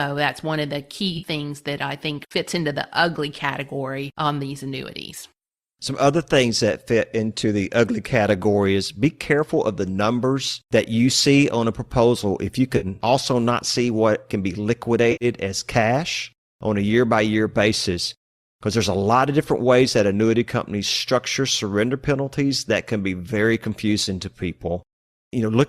that's one of the key things that I think fits into the ugly category on these annuities. Some other things that fit into the ugly category is be careful of the numbers that you see on a proposal. If you can also not see what can be liquidated as cash on a year by year basis, because there's a lot of different ways that annuity companies structure surrender penalties that can be very confusing to people. You know, look